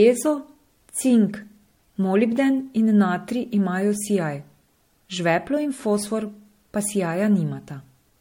Železo, cink, molibden in natrij imajo sijaj, žveplo in fosfor pa sijaja nimata.